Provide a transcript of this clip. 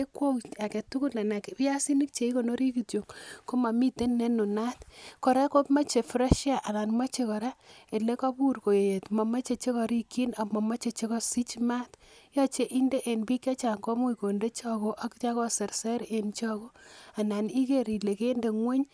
kekweu agetugul anan viasinik cheikonori kitio komomi nenunat. Kora komachei fresh air anan mochei kora olekabur koet mamochei chekarikchin anan chekasich maat. Yachei inde eng biik chechang komuch konde choko ak koserser en choko. Anan iker ile kende